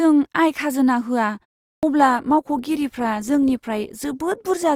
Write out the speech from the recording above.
जों आय खाजोना होआ, अब्ला मावख'गिरिफ्रा जोंनिफ्राय जोबोद बुरजा